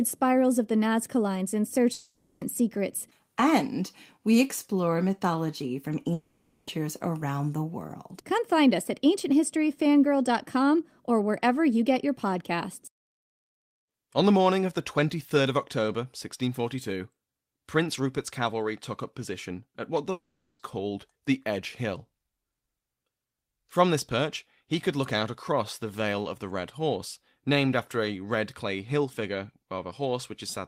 spirals of the Nazca Lines in search secrets and we explore mythology from cultures around the world. Come find us at ancienthistoryfangirl.com or wherever you get your podcasts. On the morning of the 23rd of October, 1642, Prince Rupert's cavalry took up position at what the called the Edge Hill. From this perch, he could look out across the Vale of the Red Horse, named after a red clay hill figure of a horse which is sadly